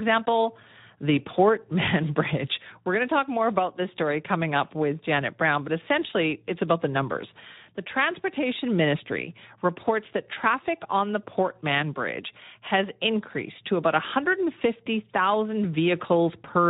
example, the Port Mann Bridge. We're going to talk more about this story coming up with Janet Brown, but essentially it's about the numbers. The Transportation Ministry reports that traffic on the Port Mann Bridge has increased to about 150,000 vehicles per